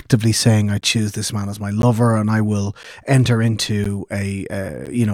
actively saying, "I choose this man as my lover, and I will enter into a uh, you